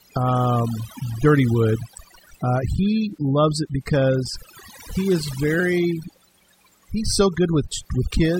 um, Dirty Wood, uh, he loves it because he is very he's so good with with kids.